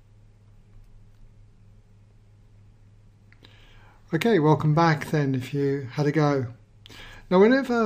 Okay, welcome back then if you had a go. Now whenever